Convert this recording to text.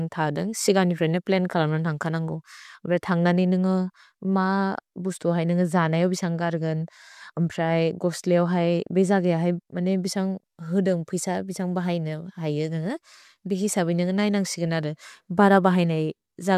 थ दन्ग् सिगनि फ्रने प्लन् खलन्गुन् थन्ग् कनन्गो। अम्ब्र थन्गनि नुन्गो मा बुस्तो है, नुन्गो जनयो बिसन्ग् कर्गन्, अम्ब्र है, गोस्लेओ है, बेसगि है, मेने बिसन्ग् हुदुन्ग् पिस, बिसन्ग् बहैन हैअ, नुन्गो बेहिस बे नुन्गो नहि नन्ग् सिगनद, बर बहैन जग